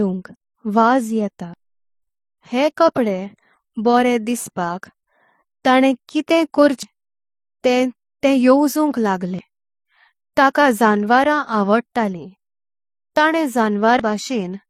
घालुंक वज येता। हे कपडे बोरें डिसपाक ताणें किते कोरचे ते तें। येवजुंक लागलें ताका जनावरां आवडलें ताणें। जनावरां भाषेनं